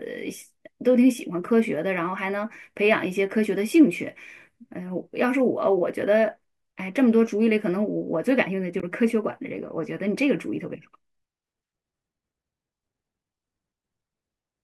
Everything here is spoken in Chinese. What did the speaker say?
呃喜都挺喜欢科学的，然后还能培养一些科学的兴趣。哎、要是我，我觉得，哎，这么多主意里，可能我我最感兴趣的就是科学馆的这个，我觉得你这个主意特别好。